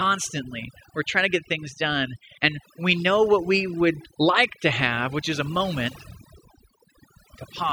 constantly. We're trying to get things done. And we know what we would like to have, which is a moment to